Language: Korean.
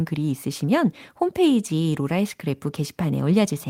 글이 있으시면 홈페이지 로라의 스크래프 게시판에 올려주세요.